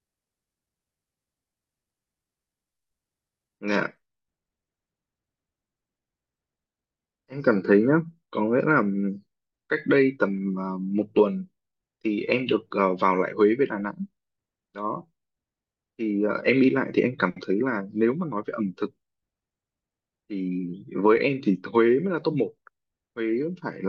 dạ Em cảm thấy nhá, có nghĩa là cách đây tầm à, một tuần thì em được à, vào lại Huế với Đà Nẵng. Đó, thì à, em đi lại thì em cảm thấy là nếu mà nói về ẩm thực thì với em thì Huế mới là top một, Huế phải